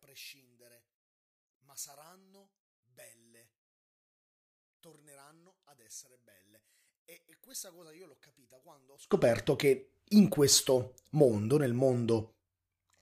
prescindere, ma saranno belle. Torneranno ad essere belle. E, e questa cosa io l'ho capita quando ho scoperto che in questo mondo, nel mondo